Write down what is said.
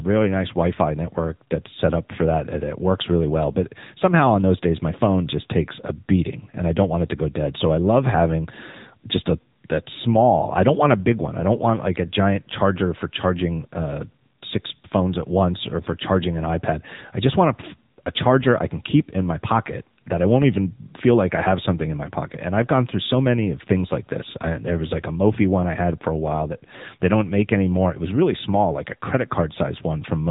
really nice Wi-Fi network that's set up for that. and it works really well, but somehow on those days my phone just takes a beating, and I don't want it to go dead. So I love having just a that's small. I don't want a big one. I don't want like a giant charger for charging. Uh, six phones at once or for charging an iPad. I just want a a charger I can keep in my pocket that I won't even feel like I have something in my pocket. And I've gone through so many of things like this. I, there was like a Mophie one I had for a while that they don't make anymore. It was really small, like a credit card size one from